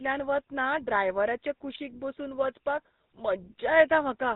वतना ड्रायव्हराचे कुशीक बसून वचपाक मज्जा येता म्हाका.